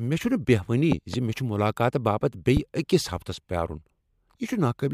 مےٚ چھنہٕ بیہوانٕے ز مےٚ چھ ملاقاتہٕ باپت بیٚیہ أکس ہفتس پیارن۔ یہٕ چھ ناقابل